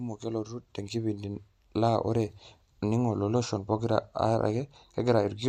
kelotu tenkipindi laa ore oningo loloshon pokira are kegira okitok